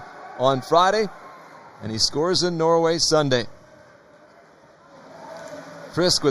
on Friday, and he scores in Norway Sunday. Frisk